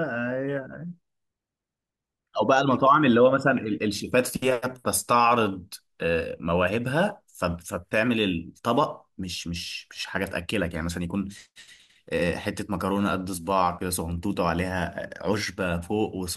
ايوه او بقى المطاعم اللي هو مثلا ال- الشيفات فيها بتستعرض آه، مواهبها فب- فبتعمل الطبق مش مش مش حاجة تأكلك يعني مثلا يكون آه، حتة مكرونة قد صباع كده صغنطوطة وعليها آه، عشبة فوق وصوص